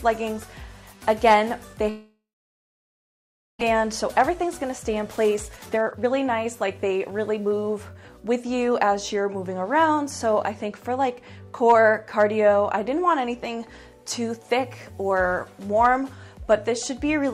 leggings Again, they band, so everything's gonna stay in place. They're really nice, like they really move with you as you're moving around. So I think for like core cardio, I didn't want anything too thick or warm, but this should be really